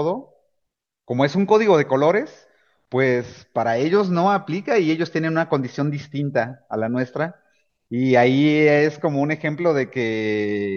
todo, como es un código de colores, pues para ellos no aplica y ellos tienen una condición distinta a la nuestra. Y ahí es como un ejemplo de que